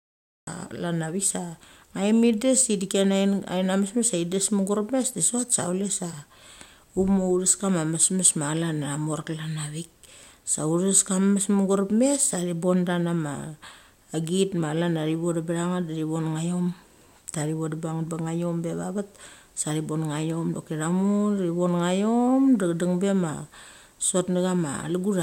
chlan a vik sa neuam ides ideki necha necha mesmes ides mugurep mes de sot sa chule sa utmo utnes kama mesmes ma chlan cha mor klan a vik sa utes ka mesmes mugurep mes sa ithi banga nema agit ma chlan cha thi bondem betha nget de thi vonechaum pe va vet sa thi bon nechaum de choki thamo thi vonnachaum deng be ma sot nechama lugut